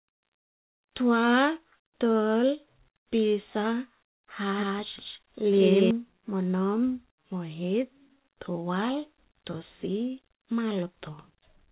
Toa. tol. pisa. hats. ilim. monom. mohit. towal. tosi. malto.